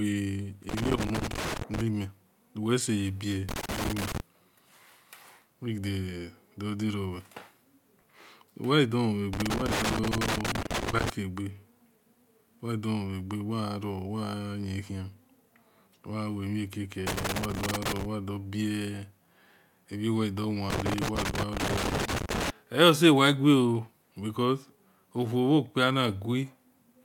ghi emhonmo nuwe seye bie nime wa do like egbe wa do lomhel ghe wa do bie wa do gha ive mie keke ibhiuwe ghi dor wanre wa dorghar ro eyose wa gui oo because okhuo bho kpia na gui